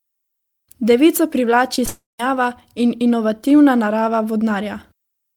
Devico privlači sanjava in inovativna narava vodnarja.